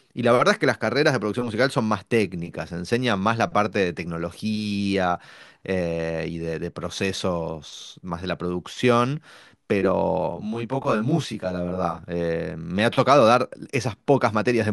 Y la verdad es que las carreras de producción musical son más técnicas, enseñan más la parte de tecnología eh, y de, de procesos más de la producción, pero muy poco de música, la verdad. Eh, me ha tocado dar esas pocas materias de